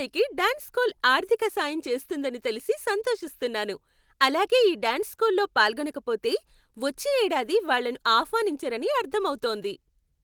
అమ్మాయికి dance school ఆర్థిక సాయం చేస్తుందని తెలిసి సంతోషిస్తున్నాను, అలాగే ఈ డ్యాన్స్ స్కూల్ పాల్గొనకపోతే, వచ్చే ఏడాది వాళ్ళను ఆహ్వానించరని అర్థమవుతోంది.